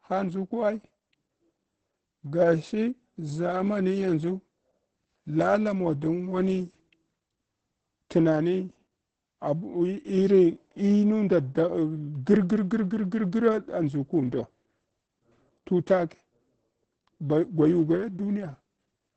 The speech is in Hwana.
Ha ndʒukuwai gash ʒamani yanʒu lala mawa dan wani tunani labue irin inunda da an gar gar gar gar gra ah ndgukunda tutak ba gwayugwaya duniya